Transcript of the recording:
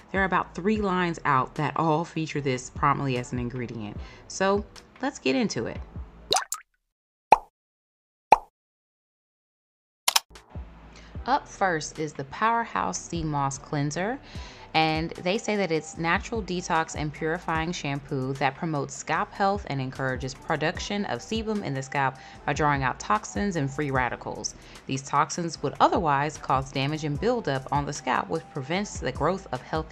There are about three lines out that all feature this prominently as an ingredient. So let's get into it. Up first is the Powerhouse Sea Moss Cleanser. And they say that it's natural detox and purifying shampoo that promotes scalp health and encourages production of sebum in the scalp by drawing out toxins and free radicals. These toxins would otherwise cause damage and buildup on the scalp, which prevents the growth of healthy